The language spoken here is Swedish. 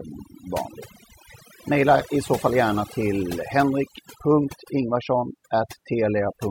som vanligt. Maila i så fall gärna till henrik henrik.ingvarsson.telia.com